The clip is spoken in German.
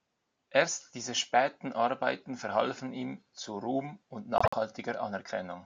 Erst diese späten Arbeiten verhalfen ihm zu Ruhm und nachhaltiger Anerkennung.